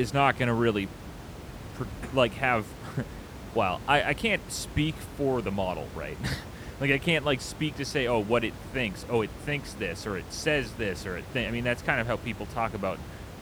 is not going to really like have well, I, I can't speak for the model, right? like I can't like speak to say, oh, what it thinks. Oh, it thinks this, or it says this, or it. Th-. I mean, that's kind of how people talk about